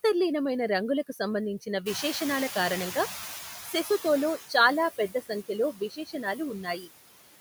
అంతర్లీనమైన రంగులకు సంబంధించిన విశేషణాల కారణంగా, సెసోథోలో చాలా పెద్ద సంఖ్యలో విశేషణాలు ఉన్నాయి.